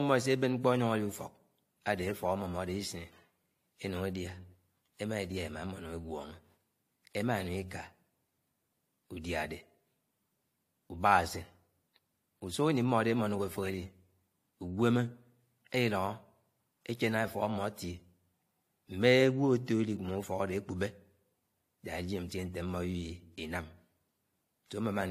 ámmo eseben mkpo eñyóngo eli efok adé efok amomode elisiné enung edia emádia imaa amo enung enyóngo. Ema eka údia ubakúsen. Usúkini mmode mmo enúngo efehs eli unweme elilòñgo eche nanga efok amo atie mme agwo atólimum úfok ade akpubé yak enyien nte mmo éwi inám ámmo